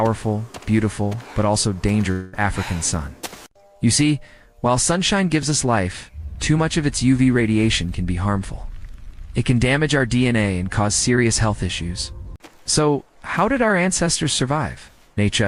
powerful, beautiful, but also dangerous African sun. You see, while sunshine gives us life, too much of its UV radiation can be harmful. It can damage our DNA and cause serious health issues. So, how did our ancestors survive? Nature,